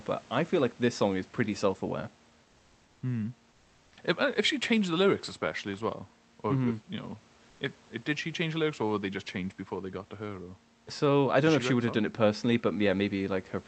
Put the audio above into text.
Lauper. I feel like this song is pretty self-aware. Hmm. If, uh, if she changed the lyrics, especially as well, or mm-hmm. if, you know, it, it, did she change the lyrics, or were they just changed before they got to her? Or... So I don't know if she would have done it personally, but yeah, maybe like her